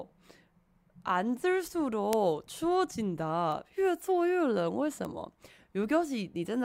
안절수로추워진다越坐越冷，为什么？Ugoshi，你真的